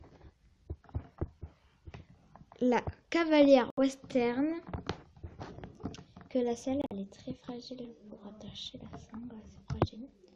la cavalière western que la selle elle est très fragile pour attacher la sangle.